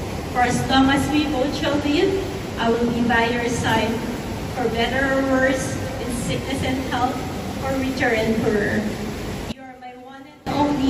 For as long as we both shall live, I will be by your side, for better or worse, in sickness and health, for richer and poorer. You are my one and only